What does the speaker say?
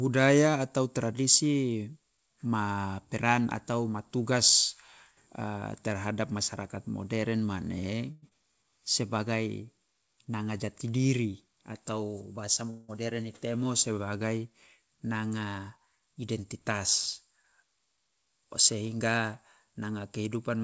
Budaya atau tradisi ma peran atau ma tugas a terhhadap masyarakat modern mane sebagai nanga jati diri, atau bahasa modern i temo sebagai nanga identitas, o sehingga nanga kehidupan